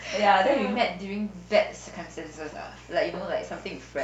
ya then we made during bad circumstances ah like you know like something with friend